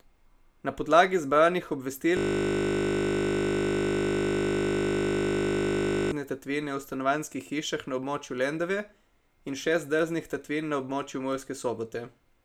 Na podlagi zbranih obvestil drzne tatvine v stanovanjskih hišah na območju Lendave in šest drznih tatvin na območju Murske Sobote.